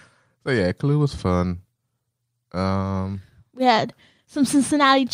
yeah, Clue was fun. Um, we had some Cincinnati